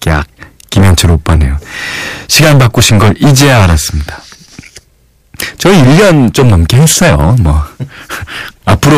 김현철 오빠네요. 시간 바꾸신 걸 이제야 알았습니다. 저희 1년 좀 넘게 했어요. 뭐 앞으로